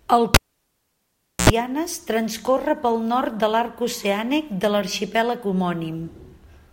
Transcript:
El Aleutianes transcorre pel nord de l'arc oceànic de l'arxipèlag homònim.